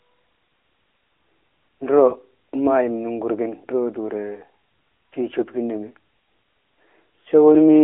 du̱ro̱ maa yṵm nu̱ngkṵrki̱n dṵro̱ dṵr re̱ fii sobkin nye̱ so̱ wṵ